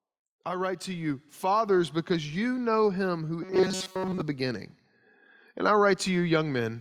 I write to you, fathers, because you know him who is from the beginning. And I write to you, young men,